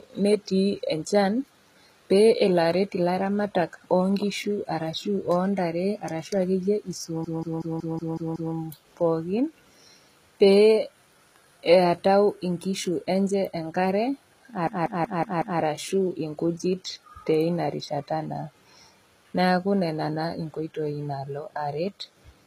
peetii enchan pee elo aret ilairamatak o nkishu o ntare ashu ake iyie isuum pookin pee eatau inkishu enye enkare arashu inkujit teina rishata naa, neaku nena naa inkoitoi naalo aret